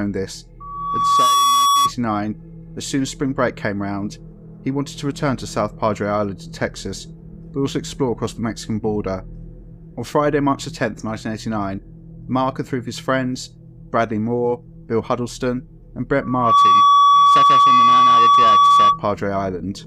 this, and so in 1989, as soon as spring break came round, he wanted to return to South Padre Island in Texas, but also explore across the Mexican border. On Friday, March 10, 1989, Mark and three of his friends, Bradley Moore, Bill Huddleston, and Brett Martin set out on the nine hour drive to South Padre Island.